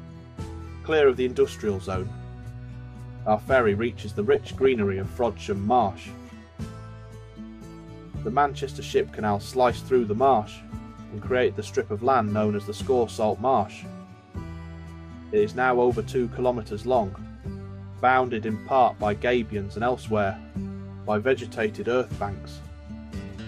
Clear of the industrial zone, our ferry reaches the rich greenery of Frodsham Marsh the Manchester Ship Canal sliced through the marsh and created the strip of land known as the Score Salt Marsh. It is now over two kilometres long, bounded in part by gabions and elsewhere by vegetated earth banks.